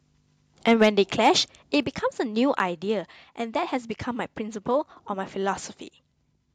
and when they clash it becomes a new idea and that has become my principle or my philosophy